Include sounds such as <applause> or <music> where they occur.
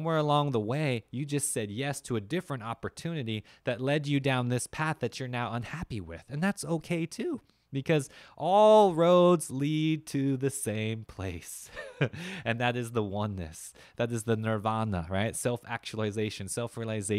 along the way, you just said yes to a different opportunity that led you down this path that you're now unhappy with. And that's okay too because all roads lead to the same place. <laughs> and that is the oneness. That is the nirvana, right? Self actualization, self realization,